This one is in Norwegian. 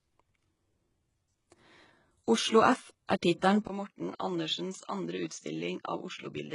«Oslo F.» er tittelen på Morten Andersens andre utstilling av Oslo-bilder.